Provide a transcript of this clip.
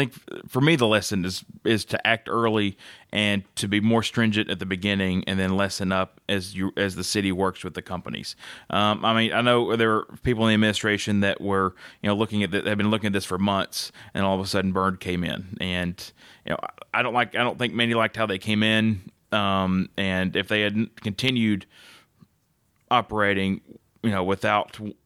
think for me the lesson is is to act early and to be more stringent at the beginning, and then lessen up as you as the city works with the companies. Um, I mean, I know there were people in the administration that were you know looking at that have been looking at this for months, and all of a sudden Bird came in, and you know I don't like I don't think many liked how they came in. Um, and if they had continued operating, you know, without